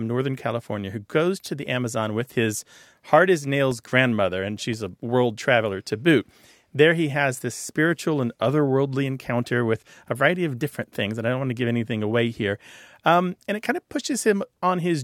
Northern California who goes to the Amazon with his hard as nails grandmother, and she's a world traveler to boot. There he has this spiritual and otherworldly encounter with a variety of different things, and I don't want to give anything away here. Um, and it kind of pushes him on his